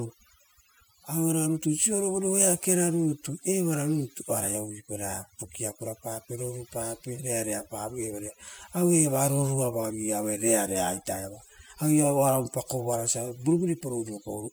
aue ra rutu sorovori oo eakera rutu evara rutu oaraia uvuipaira vokia purapape rorupape reareaparo. uvare ue ia va torua vaovigei uvare rearea ita eva varaopa kovoara osia gorugoru paoro